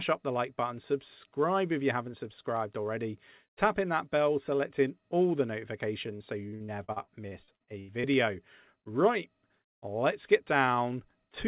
up the like button, subscribe if you haven't subscribed already, tap in that bell, selecting all the notifications so you never miss a video. Right, let's get down to